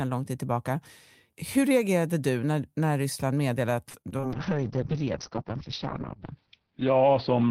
sedan lång tid tillbaka. Hur reagerade du när, när Ryssland meddelade att de höjde beredskapen för kärnvapen? Ja, som